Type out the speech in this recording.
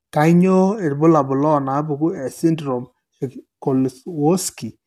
Kainyio irbulabul onaapuku esindirom eKozlowski